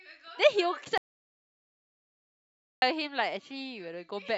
then he will step tell him like actually you have to go back